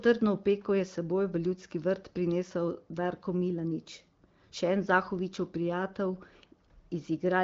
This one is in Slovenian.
trdno opeko je s seboj v Ljudski vrt prinesel Darko Milanič, še en Zahovićev prijatelj iz